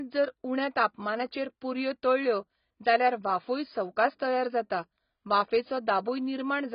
जर उण्या तापमानाचेर पुरयो तळ्ळ्यो, जाल्यार वाफूय सवकास तयार जाता, वाफेचो दाबूय निर्माण